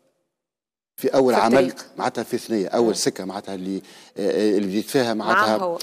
في اول في عمل معناتها في ثنيه اول مم. سكه معناتها اللي آه، اللي بديت فيها معناتها